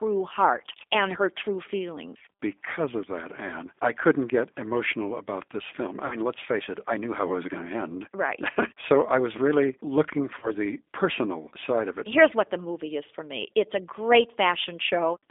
true heart and her true feelings. Because of that, Anne, I couldn't get emotional about this film. I mean, let's face it, I knew how it was going to end. Right. so I was really looking for the personal side of it. Here's what the movie is for me it's a great fashion show,